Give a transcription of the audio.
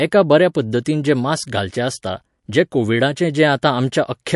एका बऱ्या पद्दतीन जें मास्क घालचें आसता, जें कोविडाचें जें आतां आमच्या अख्ख्या